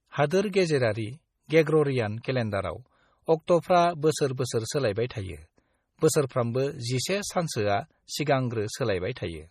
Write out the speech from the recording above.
हादोर-गेजेरारि (Gregorian) केलेन्डारआव, अक्ट'फ्रा बोसोर-बोसोर सोलायबाय थायो, बोसोरफ्रामबो 11 सानसोआ सिगांग्रो सोलायबाय थायो।